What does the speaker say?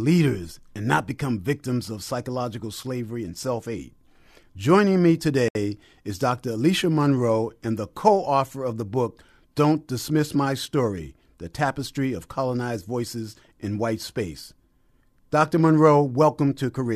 leaders and not become victims of psychological slavery and self aid. Joining me today is Dr. Alicia Monroe and the co author of the book, Don't Dismiss My Story The Tapestry of Colonized Voices in White Space. Dr. Monroe, welcome to Career